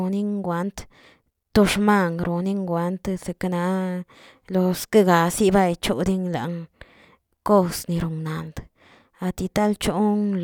rani want to xman groni want sekena loske bazi zegayicholi lanꞌ kos nironand, atitalchon